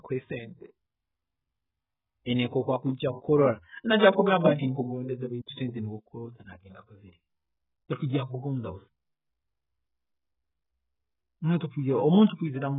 nkuhe sente, haine nkoku akwiija kukurola, najya kukugamba nkugondeze baitu sente nobu okukora ota naija kuzirya, tihaine eki arikukugonza busa, omuntu kwiizira